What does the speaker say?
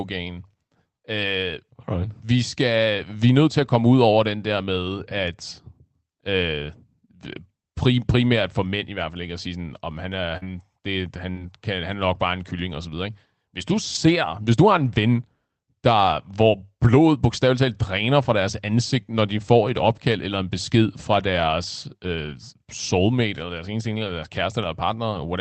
gain. Øh, right. vi, skal, vi er nødt til at komme ud over den der med, at øh, pri, primært for mænd i hvert fald ikke, at sige sådan, om han er, han, det, han, kan, han er nok bare en kylling og så videre. Ikke? Hvis du ser, hvis du har en ven, der, hvor blodet bogstaveligt talt dræner fra deres ansigt, når de får et opkald eller en besked fra deres øh, soulmate, eller deres eneste eller deres kæreste eller partner, whatever,